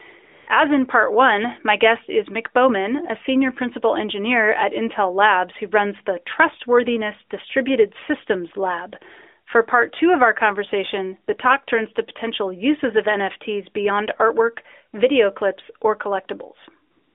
As in part one, my guest is Mic Bowman, a senior principal engineer at Intel Labs who runs the Trustworthiness Distributed Systems Lab. For part two of our conversation, the talk turns to potential uses of NFTs beyond artwork, video clips, or collectibles.